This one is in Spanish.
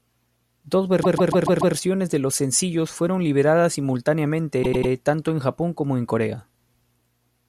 Dos versiones de los sencillos fueron liberadas simultáneamente tanto en Japón como en Corea.